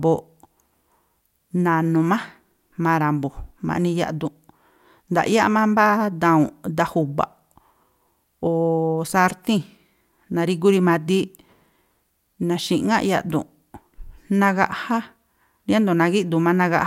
wabooꞌ, na̱nu̱ má jma̱a ra̱mbu̱, ma̱ꞌni yaꞌduu̱nꞌ, ndaꞌyáꞌ má mbá dau̱nꞌ, daan ju̱ba̱ꞌ, o̱o̱o̱ sartíi̱n, na̱rígu rimadííꞌ, na̱xi̱ꞌŋáꞌ yaꞌduu̱nꞌ, nagaꞌjá, riándo̱ nagi̱ꞌdu̱u̱ má agaꞌjá